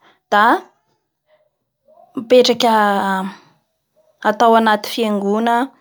zany karana